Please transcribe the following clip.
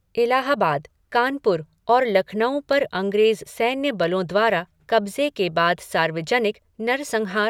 इलाहाबाद, कानपुर और लखनऊ पर अंग्रेज़ सैन्यबलों द्वारा कब्जे के बाद सार्वजनिक नरसंहार